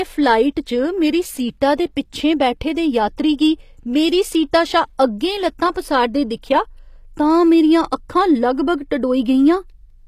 Flight च मेरी सीटा दे पिच्छें बैठे दे यात्री गी मेरी सीटा शा अग्गें ल'त्तां पसारदे दिक्खेआ तां मेरियां अक्खां लगभग टडोई गेइयां।